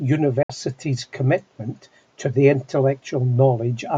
University's commitment to the intellectual knowledge